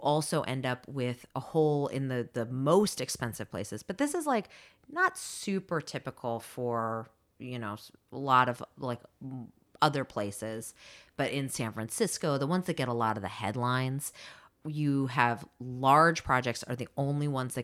also end up with a hole in the the most expensive places, but this is like not super typical for, you know, a lot of like other places, but in San Francisco, the ones that get a lot of the headlines you have large projects are the only ones that